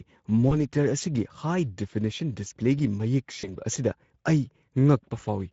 Monitor ꯑꯁꯤꯒꯤ high definition ꯗꯤꯁꯄ꯭ꯂꯦꯒꯤ ꯃꯌꯦꯛ ꯁꯦꯡꯕ ꯑꯁꯤꯗ ꯑꯩ ꯉꯛꯄ ꯐꯥꯎꯏ꯫